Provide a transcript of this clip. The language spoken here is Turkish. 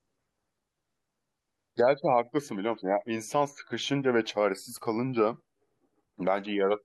Gerçi haklısın biliyor musun? Ya insan sıkışınca ve çaresiz kalınca bence